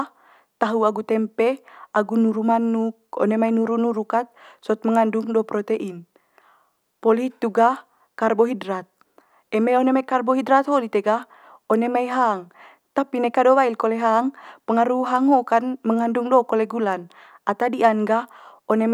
tahu agu tempe agu nuru manuk one mai nuru nuru kat sot mengandung do protein. Poli hitu gah karbohidrat, eme one mai karbohidrat ho lite gah one mai hang tapi neka do bail kole hang, pengaru hang ho kan mengandung do kole gula'n. Ata dia'n gah one